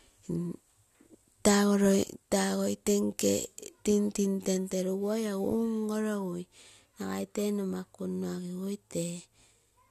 tago itenke tintin ten terupuoi ogu un ungoloi gui nomaku nno agigui tee